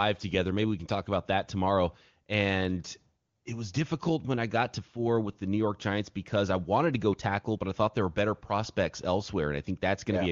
together. Maybe we can talk about that tomorrow. And it was difficult when I got to four with the New York Giants because I wanted to go tackle, but I thought there were better prospects elsewhere. And I think that's going to yeah. be